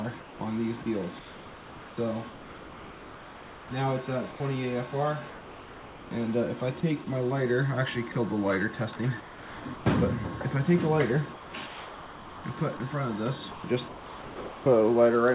on these deals. So now it's at 20 AFR. And uh, if I take my lighter, I actually killed the lighter testing, but if I take the lighter and put it in front of this, just put a lighter right